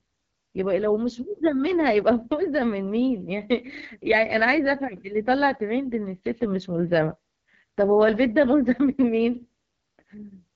يبقى لو مش ملزم منها يبقى ملزم من مين يعني يعني انا عايزه افهم اللي طلع ترند ان الست مش ملزمه طب هو البيت ده ملزم من مين